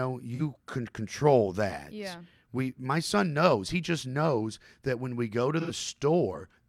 know you can control that yeah we my son knows he just knows that when we go to store